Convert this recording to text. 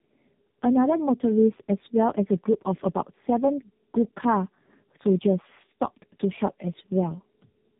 another motorist as well as a group of about seven Gurkha soldiers stopped to help as well